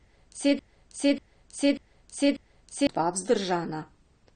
Sedem dva vzdržana.